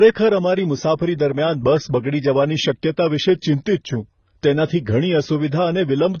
ખરેખર અમારી મુસાફરી દરમિયાન બસ બગડી જવાની શક્યતા વિશે ચિંતિત છું, તેનાથી ઘણી અસુવિધા અને વિલંબ